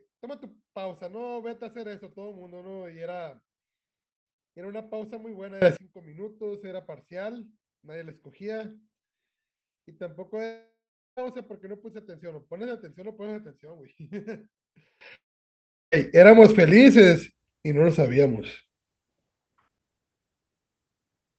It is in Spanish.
toma tu pausa, no, vete a hacer eso, todo el mundo, ¿no? Y era, era una pausa muy buena, era cinco minutos, era parcial, nadie la escogía, y tampoco era pausa porque no puse atención, o pones atención o pones atención, güey. Güey, éramos felices y no lo sabíamos.